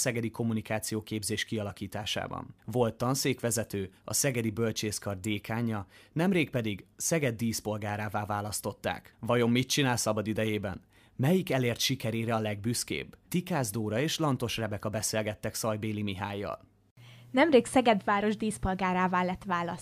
szegedi képzés kialakításában. Volt tanszékvezető, a szegedi bölcsészkar dékánya, nemrég pedig Szeged díszpolgárává választották. Vajon mit csinál szabad idejében? Melyik elért sikerére a legbüszkébb? Tikász Dóra és Lantos Rebeka beszélgettek Szajbéli Mihályjal. Nemrég Szeged város díszpolgárává lett választva.